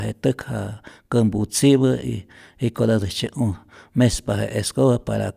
je täk ja kumputzipä, jikotatäjtzye oj maspa je escopa para